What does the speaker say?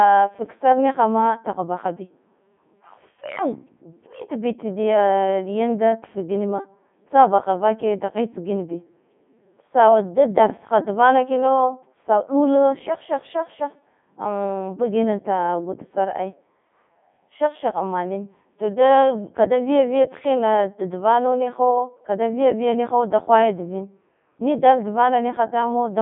fke sare niha ma tahbaha biya fing bit bit diya da tfgin ma tsa baha vake da hitsgine bi sada darsa ha da vana kino so ɗule sih-sih am bugine, ta gudsare ai sih sih manine toda kada viya viya tahinna davana niho kada viya viyo niho da hwaya da vine ni dala dava niha tamo da